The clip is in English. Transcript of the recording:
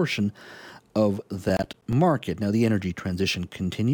portion of that market. Now, the energy transition continues.